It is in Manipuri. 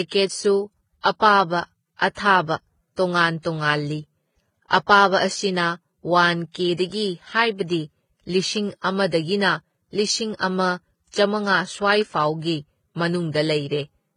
ꯖꯦꯀꯦꯠꯁꯨ ꯑꯄꯥꯕ ꯑꯊꯥꯕ ꯇꯣꯉꯥꯟ ꯇꯣꯉꯥꯜꯂꯤ꯫ ꯑꯄꯥꯕ ꯑꯁꯤꯅ ꯋꯥꯟ ꯀꯦꯗꯒꯤ ꯍꯥꯏꯕꯗꯤ ꯂꯤꯁꯤꯡ ꯑꯃꯗꯒꯤꯅ ꯂꯤꯁꯤꯡ ꯑꯃ ꯆꯥꯝꯃꯉꯥ ꯁ꯭ꯋꯥꯏꯐꯥꯎꯒꯤ ꯃꯅꯨꯡꯗ ꯂꯩꯔꯦ,